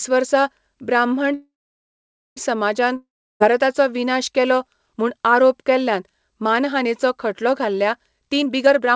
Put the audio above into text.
वर्सा, ब्राह्मण समाजान भारताचो विनाश केलो म्हूण आरोप केल्ल्यान मानहानेचो खटलो घाल्ल्या, तीन बिगर